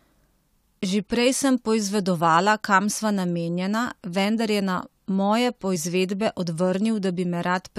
Že prej sem poizvedovala, kam sva namenjena, vendar je na moje poizvedbe odvrnil, da bi me rad